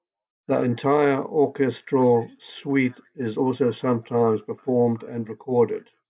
The entire orchestral suite is also sometimes performed and recorded.